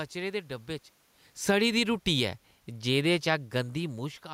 कचरे दे डब्बे च सड़ी दी रुट्टी ऐ जेह्दे चा गंदी मुश्क